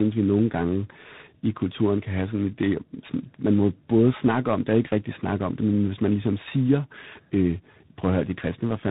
synes, vi nogle gange i kulturen kan have sådan en idé. Sådan, man må både snakke om det, og ikke rigtig snakke om det, men hvis man ligesom siger, øh, prøv at høre, de kristne var fandme